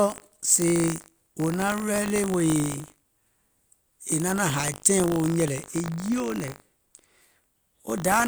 sèè wò naŋ ready wèè, sèè è naȧŋ hàì taìŋ wèè wo nyɛ̀lɛ̀ jieuŋ nɛ̀, wo Dayà